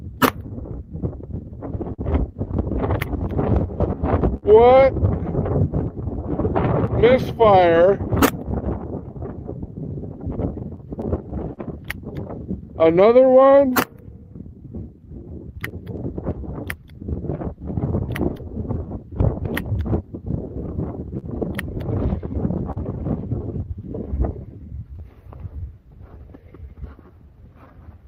What? Misfire. Another one.